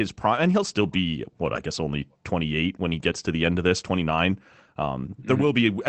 his prime, and he'll still be what I guess only 28 when he gets to the end of this, 29. Um, there mm-hmm. will be